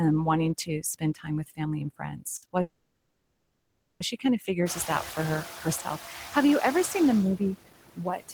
um, wanting to spend time with family and friends while she kind of figures this out for her, herself. Have you ever seen the movie What Dreams May Come?